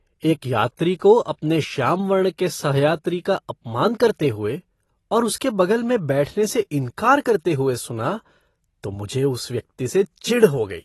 एक यात्री को अपने श्याम वर्ण के सह यात्री का अपमान करते हुए और उसके बगल में बैठने से इनकार करते हुए सुना तो मुझे उस व्यक्ति से चिढ़ हो गई।